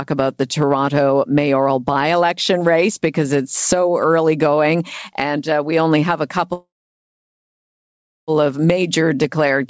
about the Toronto mayoral by election race because it's so early going and uh, we only have a couple of major declared